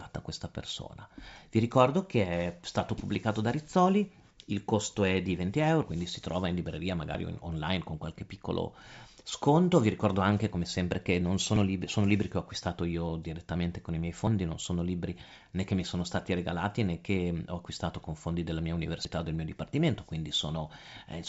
a questa persona. Vi ricordo che è stato pubblicato da Rizzoli, il costo è di 20 euro, quindi si trova in libreria magari online con qualche piccolo sconto. Vi ricordo anche, come sempre, che non sono libri, sono libri che ho acquistato io direttamente con i miei fondi, non sono libri né che mi sono stati regalati né che mm, ho acquistato con fondi della mia università o del mio dipartimento, quindi sono, eh,